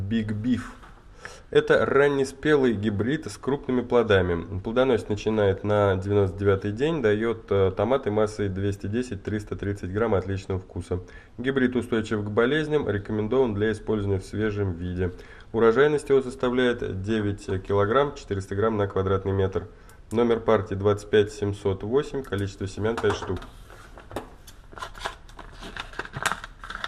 «Биг Биф». Это раннеспелый гибрид с крупными плодами. Плодоносит начинает на 99 день, дает э, томаты массой 210-330 грамм отличного вкуса. Гибрид устойчив к болезням, рекомендован для использования в свежем виде. Урожайность его составляет 9 килограмм 400 грамм на квадратный метр. Номер партии 25708, количество семян 5 штук.